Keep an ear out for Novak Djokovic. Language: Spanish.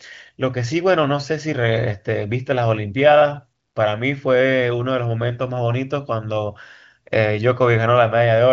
Lo que sí, bueno, no sé si re- este, viste las Olimpiadas. Para mí fue uno de los momentos más bonitos cuando eh, Djokovic ganó la medalla de